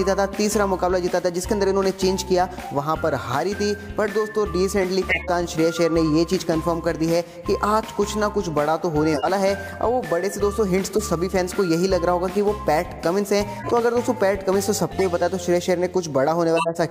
जीता था तीसरा मुकाबला जीता था जिसके अंदर इन्होंने चेंज किया वहां पर हार जारी थी बट दोस्तों रिसेंटली कप्तान श्रेय शेर ने ये चीज़ कंफर्म कर दी है कि आज कुछ ना कुछ बड़ा तो होने वाला है और वो बड़े से दोस्तों हिंट्स तो सभी फैंस को यही लग रहा होगा कि वो पैट कमिंस हैं तो अगर दोस्तों पैट कमिंस तो सबको ही बताया तो श्रेय शेर ने कुछ बड़ा होने वाला ऐसा